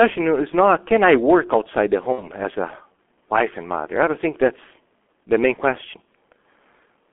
question is not can I work outside the home as a wife and mother? I don't think that's the main question.